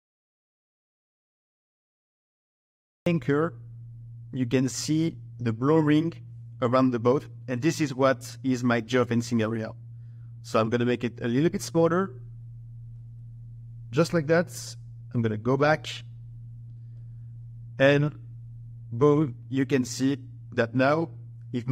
anchor, you can see the blue ring around the boat. And this is what is my geofencing area. So I'm going to make it a little bit smaller. Just like that. I'm going to go back. And boom, you can see that now if